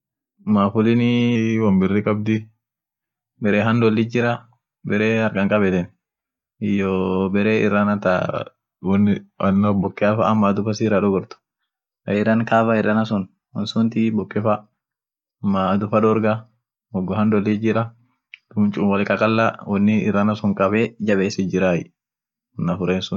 Balbunii ak ishin bobeet, balbun waya atimaafan wot kakabeni akasiin bobeetie, wowotkonekteni balbu ta dadartuat jira iyo ta chacharekoat jira. ishi sun waya stimamaatin wot konekteni duum soket itkaaeni swichi itkaeni bare ukutaa sun sunini akasiin bobeetie. wot konekteni ak daafen iyo ak bobeesen.